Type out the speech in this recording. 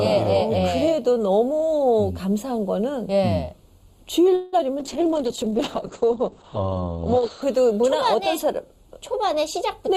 예, 예. 예. 어, 그래도 너무 음. 감사한 거는 예. 주일날이면 제일 먼저 준비하고 어. 뭐 그래도 문화 초반에? 어떤 사람 초반에 시작부터. 네,